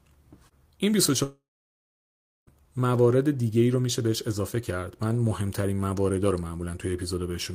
این 24 موارد دیگه ای رو میشه بهش اضافه کرد من مهمترین موارد رو معمولا توی اپیزود بهشون